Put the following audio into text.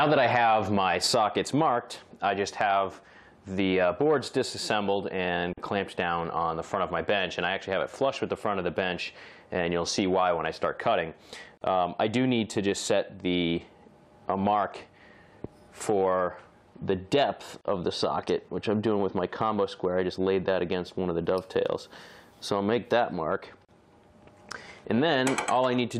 that I have my sockets marked, I just have the uh, boards disassembled and clamped down on the front of my bench and I actually have it flush with the front of the bench and you'll see why when I start cutting. Um, I do need to just set the a mark for the depth of the socket, which I'm doing with my combo square. I just laid that against one of the dovetails. So I'll make that mark and then all I need to